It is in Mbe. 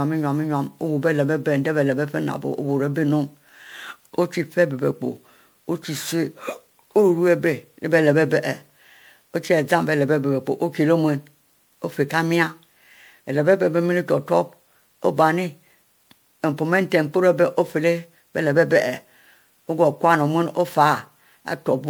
enu-enu owuro bie lep abie nue ofie fie ari bie epo okie leh omun ofie kiemai obenne bie poon enfeh pru leh lep ihieh ogoh ofieh ari